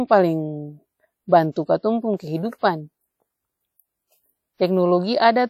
paleng bantu katong pung kehidupan. Teknologi ada